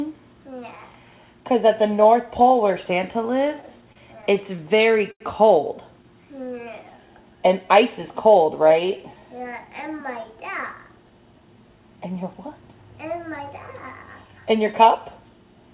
Because at the North Pole where Santa lives, it's very cold. Yeah. And ice is cold, right? Yeah, and my dad. And your what? And my dad. And your cup?